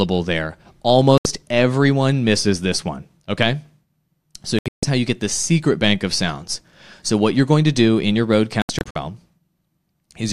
there. Almost everyone misses this one, okay? So here's how you get the secret bank of sounds. So what you're going to do in your Rodecaster Pro is